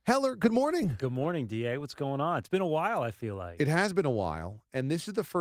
Heller, good morning. Good morning, DA. What's going on? It's been a while, I feel like. It has been a while. And this is the first